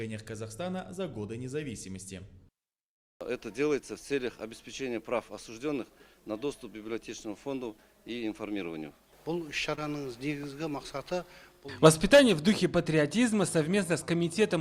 Казахстана за годы независимости. Это делается в целях обеспечения прав осужденных на доступ к библиотечному фонду и информированию. Воспитание в духе патриотизма совместно с Комитетом